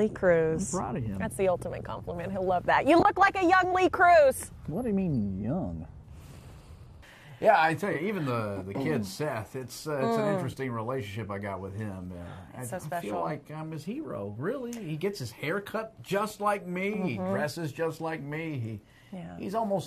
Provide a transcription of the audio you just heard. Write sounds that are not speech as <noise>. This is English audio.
Lee Cruz. I'm proud of him. That's the ultimate compliment. He'll love that. You look like a young Lee Cruz. What do you mean young? Yeah, I tell you, even the the kid <clears throat> Seth, it's uh, it's mm. an interesting relationship I got with him. Uh, I, so I, feel like I'm his hero. Really, he gets his hair cut just like me. Mm -hmm. He mm-hmm. dresses just like me. He yeah. he's almost